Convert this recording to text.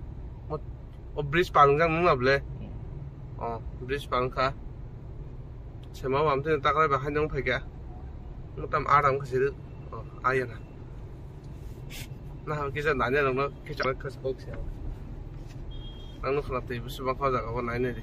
mot o bridge palung jang nung lable o bridge palung kha sema wam te takrai ba hanjong phaiga mutam aram khasir o ayana na ha kisa nanya nang no kisa ma khas box ya nang no khla tei bus bang kha jaga ko nai ne ri